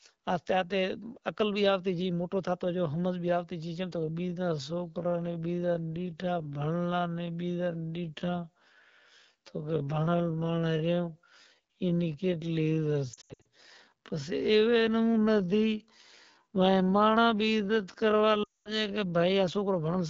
آہستے آہستے عقل بھی آوتی جئی موٹو بھی تھاشا جیو ھمج بھی آوتی جئی جیم بیجو نو سوکرا نے بیجا بیٹھا بھنڑاں نے بیجا بیٹھا تو بھنڑوں بھنڑوں رہیو اینی کیٹلی عزت ھسے پڑں ایوا اُون تھی مھماں بھی عزت کروا جیا آہ سوکرو گھڑوں